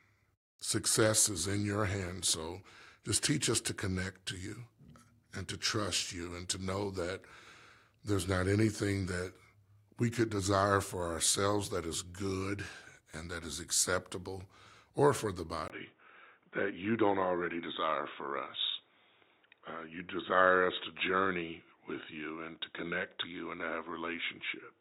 success is in your hands, so just teach us to connect to you and to trust you and to know that there's not anything that we could desire for ourselves that is good and that is acceptable or for the body that you don't already desire for us. Uh, you desire us to journey with you and to connect to you and to have relationship.